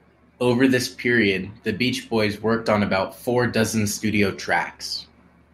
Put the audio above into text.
Over this period, the Beach Boys worked on about four dozen studio tracks.